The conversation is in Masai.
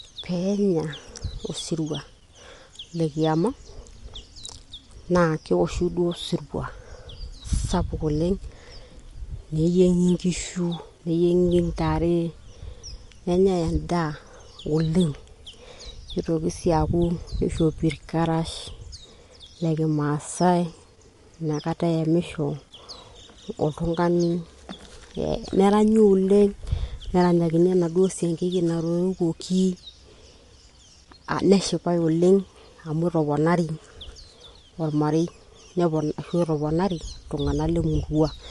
peenya osirua lekiama naa kewoshi duo osirua sapuk oleng' neyieng'i inkishu neyieng'i intare nenyae endaa oleng' nitoki sii aaku kishopi irkarash lekimaasae inakata eyamisho oltung'ani neranyi oleng' neranyakini enaduo siankiki natorikuoki neshipae oleng' amu etoponari ormarei ashu etoponari iltung'anak lemurua